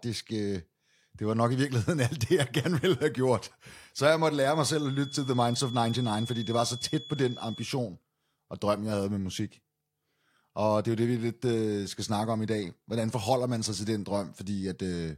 faktisk... Øh, det var nok i virkeligheden alt det, jeg gerne ville have gjort. Så jeg måtte lære mig selv at lytte til The Minds of 99, fordi det var så tæt på den ambition og drøm, jeg havde med musik. Og det er jo det, vi lidt øh, skal snakke om i dag. Hvordan forholder man sig til den drøm? Fordi at, øh,